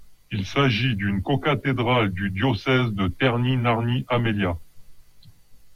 Il s'agit d'une cocathédrale du diocèse de Terni-Narni-Amelia.